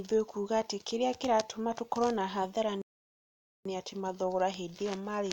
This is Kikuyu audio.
ithuĩ kuuga atĩ kĩrĩa kĩratũma tũkorwo na hathara nĩ atĩ mathogora hĩndĩ ĩo marĩ